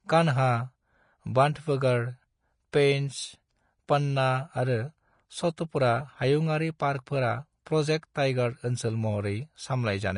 कान्हा, बांधवगढ़, पेंच, पन्ना आरो सतपुड़ा हायुङारि पार्कफोरा प्र'जेक्ट टाइगर ओनसोल महरै समलाय